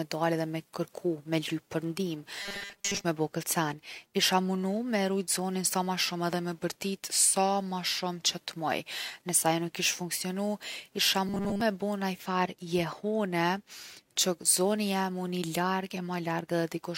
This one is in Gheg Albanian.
me dal edhe me kërku, me lyp për ndihmë. Qysh me bo kët sen? Isha munu me rujt zonin sa ma shumë edhe me bërtit sa ma shumë që t’muj. Nëse ajo nuk kish funksionu isha munu me bo naj far jehone që zoni jem mu ni larg e ma larg edhe dikush